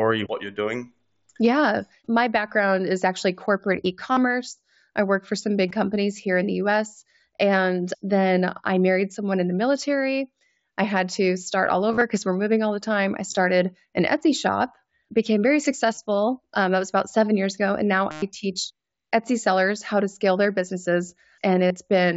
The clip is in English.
what you're doing. Yeah, my background is actually corporate e commerce. I work for some big companies here in the US. And then I married someone in the military. I had to start all over because we're moving all the time. I started an Etsy shop, became very successful. Um, that was about seven years ago. And now I teach Etsy sellers how to scale their businesses. And it's been